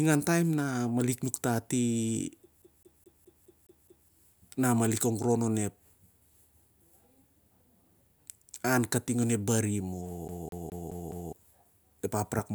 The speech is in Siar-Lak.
Ningan taem, na malik nuktati o na malik ongron onep an kating onep barim o ap rak